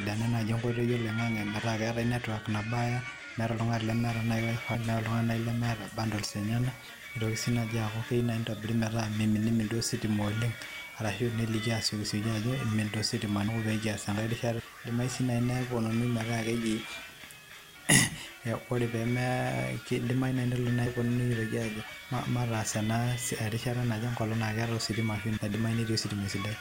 network oloingange metaa ketaa tenebaya metaa meeta oltung'ani lemeeta wifi enye meeta oltung'ani lemeeta bundles enyena nitoki aku keyieu nitobiri metaa mimin ositima oleng ashu esioki aliki Ajo kimin taa ositaa pee kias enkae rishata edimayu sii nepuonunui metaa keji mataas ena siai enkolog naidimayu netii ositima esidai